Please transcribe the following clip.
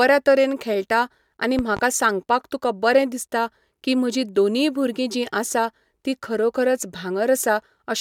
बऱ्या तरेन खेळटा आनी म्हाका सांगपाक तुका बरें दिसता की म्हजी दोनींय भुरगीं जीं आसा, तीं खरोखरच भांगर आसा, अशें